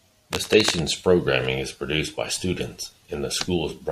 The station's programming is produced by students in the school's